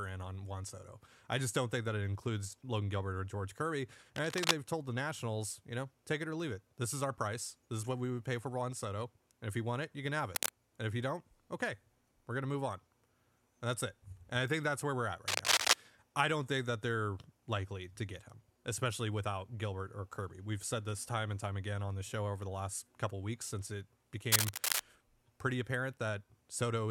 in on Juan Soto. I just don't think that it includes Logan Gilbert or George Kirby. And I think they've told the Nationals, you know, take it or leave it. This is our price. This is what we would pay for Juan Soto. And if you want it, you can have it. And if you don't, okay, we're going to move on. And that's it. And I think that's where we're at right now. I don't think that they're likely to get him especially without Gilbert or Kirby. We've said this time and time again on the show over the last couple weeks since it became pretty apparent that Soto